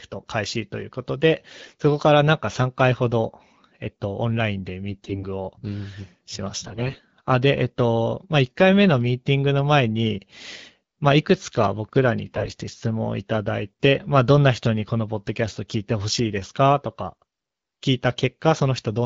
クト開始ということで、そこからなんか3回ほど、えっと、オンラインでミーティングをしましたね。あ、で、えっと、まあ、1回目のミーティングの前に、まあ、いくつか僕らに対して質問をいただいて、まあ、どんな人にこのポッドキャスト聞いてほしいですかとか、聞いた結果、その人ど